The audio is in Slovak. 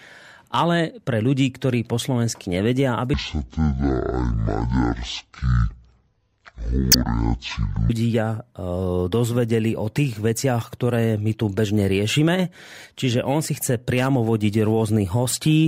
ale pre ľudí, ktorí po slovensky nevedia, aby sa teda aj maďarsky hovoriaci ľudia e, dozvedeli o tých veciach, ktoré my tu bežne riešime. Čiže on si chce priamo vodiť rôznych hostí,